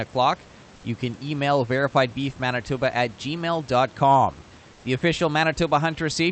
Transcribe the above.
o'clock. You can email verifiedbeefmanitoba at gmail.com. The official Manitoba Hunter Safety